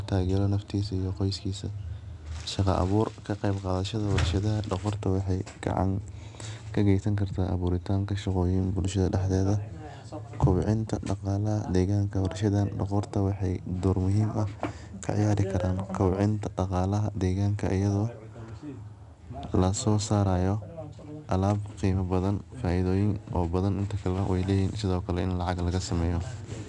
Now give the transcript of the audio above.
kataga qofka qoskisa shaqa abur dogorta waxee ka gesan kartaa shaqo abur bulshaada daxdedha kobcinta daqalaha deganka forashaada waxee dor muhiim ah ka ciyari karan kobcinta daqalaha deganka iyadho laso sarayo alab qima badan faidoyin oo badan sithokale ini lacag laga sameyo.